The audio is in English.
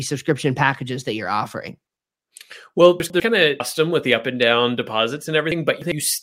subscription packages that you're offering? Well, there's kind of custom with the up and down deposits and everything, but you